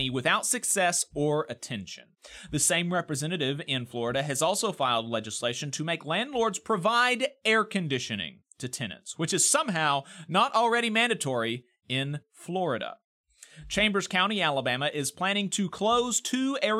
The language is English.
without success or attention. The same representative in Florida has also filed legislation to make landlords provide air conditioning to tenants, which is somehow not already mandatory in Florida. Chambers County, Alabama is planning to close two area